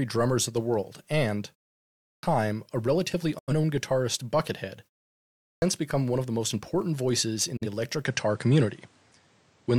drummers of the world, and time a relatively unknown guitarist Buckethead, who since become one of the most important voices in electric guitar community. When